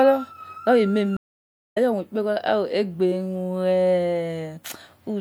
rekhe enieme Ukha moi kpeghoro egbe khue